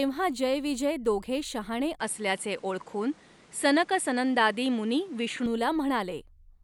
तेंव्हा जयविजय दोघे शहाणे असल्याचे ओळखून सनकसनंदादी मुनी विष्णूला म्हणाले .